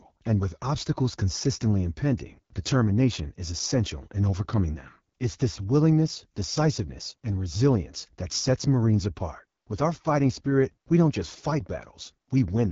and with obstacles consistently impending, determination is essential in overcoming them. It's this willingness, decisiveness, and resilience that sets Marines apart. With our fighting spirit, we don't just fight battles, we win